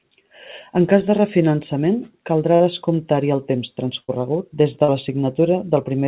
En cas de refinançament, caldrà descomptar-hi el temps transcorregut des de la signatura del primer